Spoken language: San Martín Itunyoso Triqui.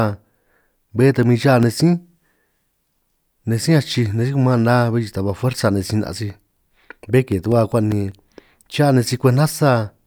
bé ta min cha nej sínj nej sínj achij nej sínj kiman na bé chi'i ta ba fuersa nej sij, 'na' sij bé ke ta ba akuan' nin cha nej sij kwej nasa